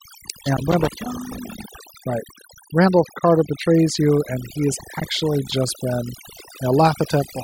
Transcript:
And Randolph, right? Randolph Carter betrays you, and he has actually just been you know, Nyarlathotep the